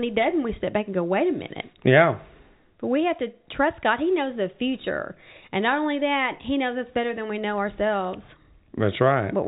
he doesn't we step back and go wait a minute yeah but we have to trust god he knows the future and not only that he knows us better than we know ourselves that's right what